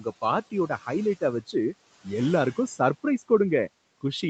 உங்க பார்ட்டியோட ஹைலைட்டா வச்சு எல்லாருக்கும் சர்ப்ரைஸ் கொடுங்க, குஷியா